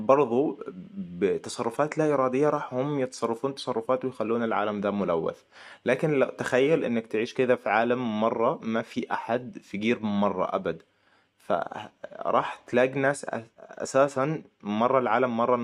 برضو بتصرفات لاإرارديه راح هم بتصرفون تصرفات ويخلون العالم دا ملوث لاكن تخيل إنك تعيش كدا في عالم مره ما في أحد فقير مره أبد فراح تلاقي ناس اساساً مره العالم مره